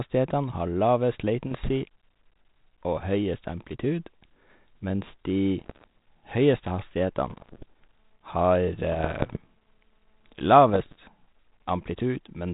hastighetene har lavest latency og høyest amplitude, mens de høyeste hastighetene har lavest amplitude mens